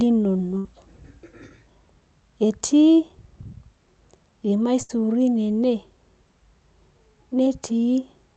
linonok. Etii ilmaisurin ene, netii